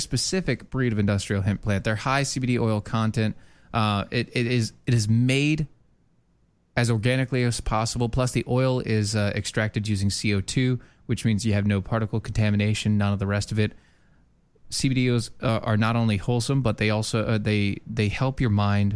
specific breed of industrial hemp plant. They're high CBD oil content. Uh, it, it is it is made as organically as possible. Plus, the oil is uh, extracted using CO2, which means you have no particle contamination, none of the rest of it. CBDOs uh, are not only wholesome, but they also uh, they they help your mind